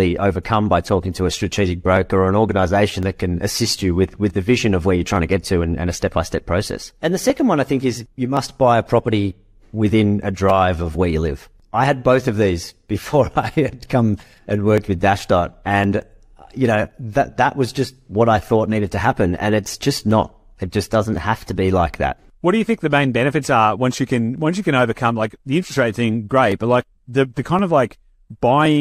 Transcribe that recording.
overcome by talking to a strategic broker or an organisation that can assist you with with the vision of where you're trying to get to and, and a step by step process. And the second one I think is you must buy a property within a drive of where you live. I had both of these before I had come and worked with Dashdot, and you know that that was just what I thought needed to happen, and it's just not. It just doesn't have to be like that. What do you think the main benefits are once you can once you can overcome like the interest rate thing? Great, but like the the kind of like buying